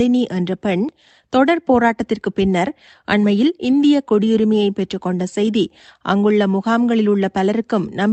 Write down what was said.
நளினி என்ற பெண் தொடர் போராட்டத்திற்கு பின்னர் அண்மையில் இந்திய குடியுரிமையை பெற்றுக்கொண்ட செய்தி அங்குள்ள முகாம்களில் உள்ள பலருக்கும்